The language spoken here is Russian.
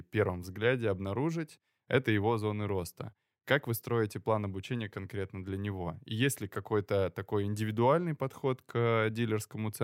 первом взгляде обнаружить. Это его зоны роста как вы строите план обучения конкретно для него? И есть ли какой-то такой индивидуальный подход к дилерскому